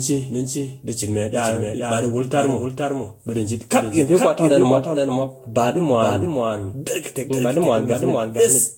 nu ni ji, ɓe di cin mee daa, ba di wultar muw, ɓe di ji kam be di bi a ku tang dee ni mop, ba di mwan barka tek muw, ba di mwan gak ni